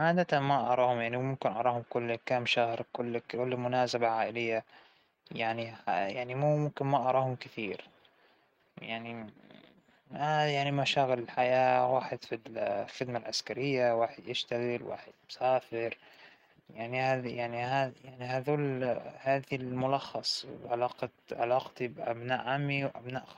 أتمنى إنى أكون ناجحة بشغلى، أطفالى يكونوا بأحسن حال، كل اللى بحبهم يكونوا محاوطنى، مااا أفتقد أى شخص أحبه يارب، أكون وصلت لاحلامى أكون راضى عن حالى، أكون قريبة من ربى، مأبى أكون شخصية مزعجة، أو شخصية مو ناجحة